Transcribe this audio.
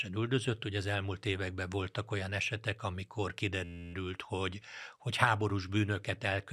üldözött. Ugye az elmúlt években voltak olyan esetek, amikor kiderült, hogy, hogy háborús bűnöket